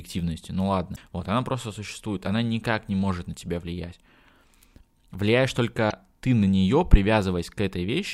объективности, ну ладно, вот, она просто существует, она никак не может на тебя влиять. Влияешь только ты на нее, привязываясь к этой вещи,